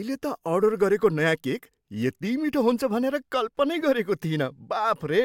मैले त अर्डर गरेको नयाँ केक यति मिठो हुन्छ भनेर कल्पनै गरेको थिइनँ! बाफरे!